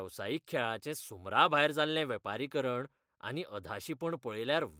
वेवसायीक खेळाचें सुमराभायर जाल्लें वेपारीकरण आनी अधाशीपण पळयल्यार